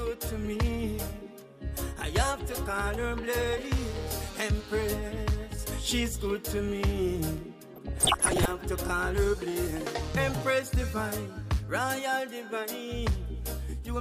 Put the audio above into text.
good to me. I have to call her blessed. Empress. She's good to me. I have to call her blessed. Empress divine, royal divine. You